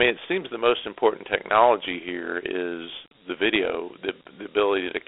mean, it seems the most important technology here is the video, the the ability to